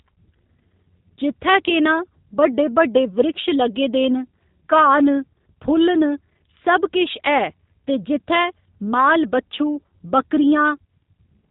जित्थै केह् नां बड्डे बड्डे वृक्ष लग्गे दे नं घाऽ न फुल्ल न सब किश ऐ ते जित्थै माल बच्छू, बकरियां